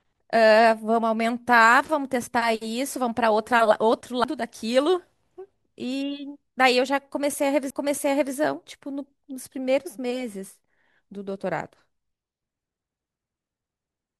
eh, vamos aumentar, vamos testar isso, vamos para outra, la- outro lado daquilo. E daí eu já comecei a revisão, tipo, no- nos primeiros meses do doutorado.